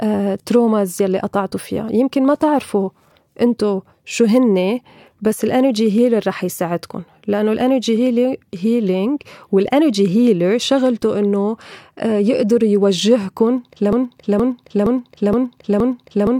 تروماز آه، يلي قطعتوا فيها يمكن ما تعرفوا انتم شو هن بس الانرجي هيلر رح يساعدكم لانه الانرجي هيلينج والانرجي هيلر شغلته انه آه، يقدر يوجهكم